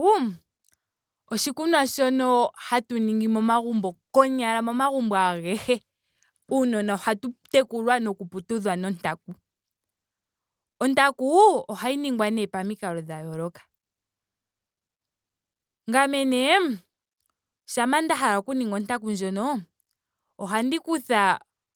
oshikunwa shono hatu ningi momagumbo konyala momagumbo ahege. Uunona ohatu tekulwa noku putudhwa nontaku. Ontaku ohayi ningwa nee pamikalo dha yooloka. Ngame nee shampa nda hala okuninga ontaku ndjono. ohandi kutha